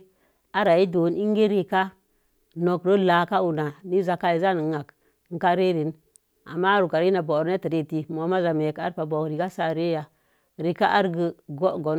ara idon nok ko laka unə ko zaka izan an ənak, ikə reren. Ama iran hu ka, ina boro neta reetə, mo̱o̱ maza amek arapa. Boo rega se i areya. Reka arka go̱o̱ gon